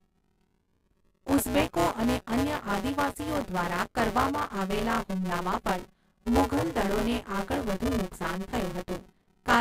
ઉઝબેકો અને અન્ય આદિવાસીઓ દ્વારા કરવામાં આવેલા હુમલામાં પણ મુઘલ દળોને આગળ વધુ નુકસાન થયું હતું